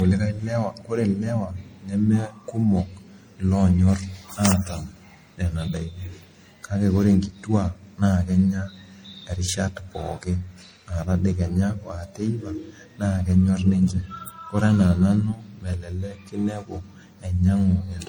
irkulikae lewa, ore ilewa nemeekumok iloonyorr ataam nena daiki. Kake ore inkituak naa kenya erishata pookin aa tadekenya, aa teipa naa kenyorr ninche. Kore enaa nanu melelek kinepu ainyang'u